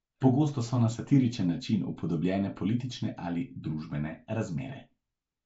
Pogosto so na satiričen način upodobljene politične ali družbene razmere.